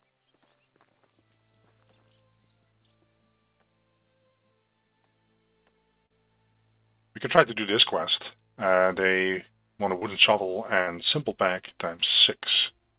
You can try to do this quest. and they want a wooden shovel and simple pack times six.